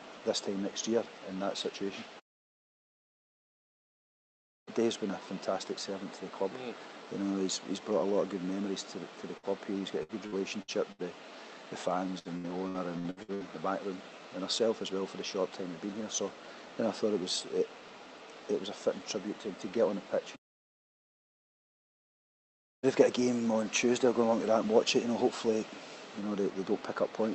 this time next year in that situation. Dave's been a fantastic servant to the club. Mm. You know, he's, he's brought a lot of good memories to the, to the club here. He's got a good relationship with the, the fans and the owner and everyone, the backroom and herself as well for the short time we've been here. So, and I thought it was it, it was a fitting tribute to him to get on the pitch. They've got a game on Tuesday. I'll go along to that and watch it. You know, hopefully, you know they, they don't pick up points,